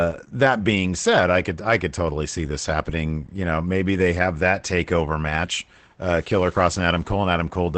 that being said, I could I could totally see this happening. You know, maybe they have that takeover match, uh, Killer Kross and Adam Cole, and Adam Cole